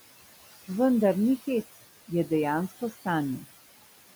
Vendar ni hec, je dejansko stanje.